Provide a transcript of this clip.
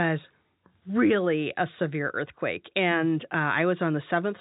was really a severe earthquake. And uh, I was on the seventh